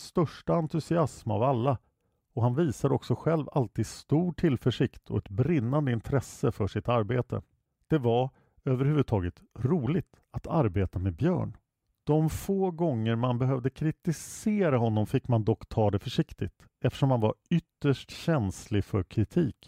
största entusiasm av alla och han visar också själv alltid stor tillförsikt och ett brinnande intresse för sitt arbete. Det var överhuvudtaget roligt att arbeta med Björn. De få gånger man behövde kritisera honom fick man dock ta det försiktigt eftersom han var ytterst känslig för kritik.